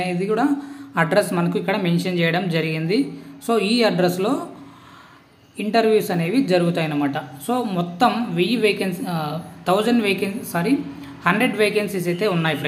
అనేది కూడా అడ్రస్ మనకు ఇక్కడ మెన్షన్ చేయడం జరిగింది సో ఈ అడ్రస్లో ఇంటర్వ్యూస్ అనేవి జరుగుతాయి అన్నమాట సో మొత్తం వెయ్యి vacancy thousand vacancy sorry hundred vacancies అయితే ఉన్నాయి